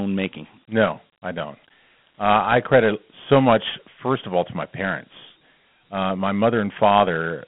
own making? No, I don't. Uh, I credit so much, first of all, to my parents, uh, my mother and father,